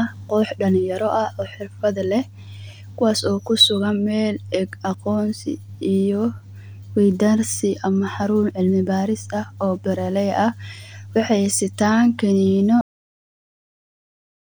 qoox dalinyaro aah oo xirfaad leeh kuwas oo kusugan meel aqonsi iyo wedansi ama xarun cilmi baris aah oo beer lay aah waxay sitaan kanino